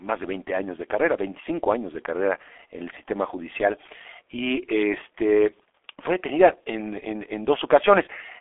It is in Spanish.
más de 20 años de carrera, 25 años de carrera en el sistema judicial. Y este, fue detenida en dos ocasiones.